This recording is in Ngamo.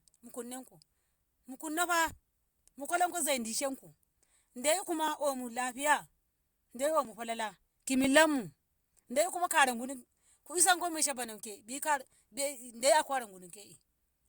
mukunnem ku, mukunnafa mukolenko zai dishenku daikuma omu lafiya, dai omu falala ki millanmu daikuma kara guni ku isonko mishabono ke'dai kara dai- dai kora guni